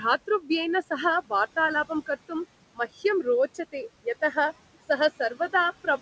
भ्रातृव्येन सह वार्तालापं कर्तुं मह्यं रोचते, यतः सः सर्वदा